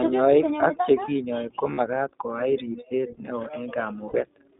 Kanyoik ak chekinyoi komakat koai ripset neo eng kamuget